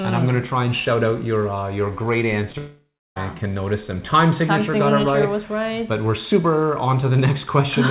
and i'm mm. going to try and shout out your uh, your great answers yeah. i can notice them time signature, time signature got it right, right, but we're super on to the next question